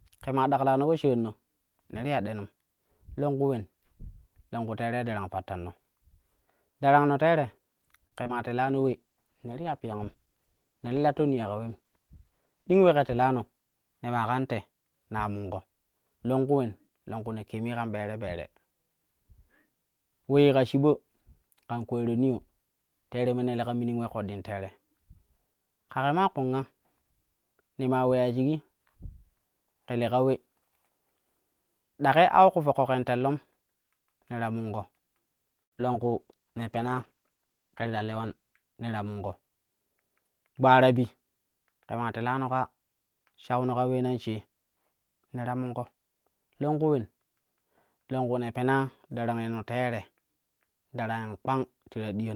ke maa daklano po shaarino ne ti ya denum longku wen longku teerei darang patano drangno teere ke maa tena we ne ti ya piyangum ne ti latti niyo ka wen ɗing ule ke telano ne maa kan te na munko longku ulen ne kemii kan ɓere ɓere, ule yikka shiba kan kwairo niyo teerei me ne leka minin ule koɗɗin teere. Ka ke maa kponga, ne maa uleya shigi ke leka ule ɗa kei au ku fokko ken telnom ne ta minko longku ne pena ke ti ta lewan ne ta mimko, gbarobi ke maa tilano ka shauno ka ulenan she ne ta minko, longku ulen, longku ne pena darang no teere darangin kpang ti ta diyana